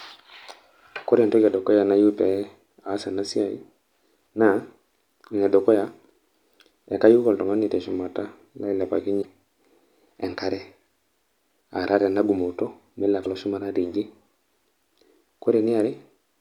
Kore entoki edukuya nayieu pee aas enasiai, naa, edukuya, ekayieu oltung'ani teshumata lailepakinye enkare. Ataa tena gumoto milepa alo shumata tede. Kore eniare,